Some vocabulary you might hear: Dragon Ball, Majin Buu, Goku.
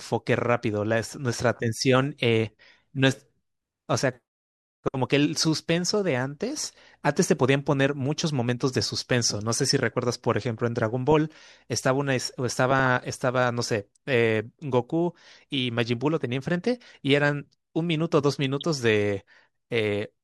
enfoque rápido, la, es- nuestra atención, eh, no es- o sea, como que el suspenso de antes, antes te podían poner muchos momentos de suspenso. No sé si recuerdas, por ejemplo, en Dragon Ball estaba una, es- o estaba, estaba, no sé, eh, Goku y Majin Buu lo tenía enfrente y eran un minuto, dos minutos de eh,